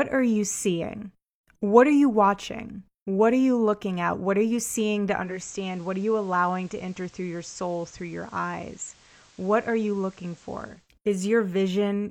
are you seeing? What are you watching? What are you looking at? What are you seeing to understand? What are you allowing to enter through your soul, through your eyes? What are you looking for? Is your vision,